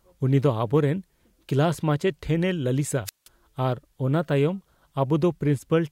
᱾ ᱩᱱᱤ ᱫᱚ ᱟᱵᱚᱨᱮᱱ ᱠᱞᱟᱥ ᱢᱟᱪᱮᱫ ᱴᱷᱮᱱᱼᱮ ᱞᱟᱹᱞᱤᱥᱼᱟ ᱟᱨ ᱚᱱᱟ ᱛᱟᱭᱚᱢ ᱟᱵᱚ ᱫᱚ ᱯᱨᱤᱱᱥᱤᱯᱟᱞ